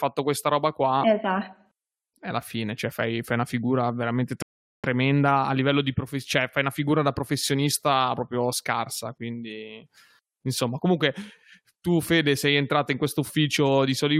fatto questa roba qua. Esatto. È la fine, cioè fai, fai, una figura veramente tremenda a livello di professione, cioè fai una figura da professionista proprio scarsa. Quindi, insomma, comunque tu Fede sei entrato in questo ufficio di soli